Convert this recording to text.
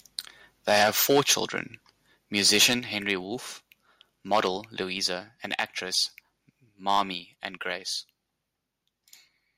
They have four children: musician Henry Wolfe, model Louisa, and actresses Mamie and Grace.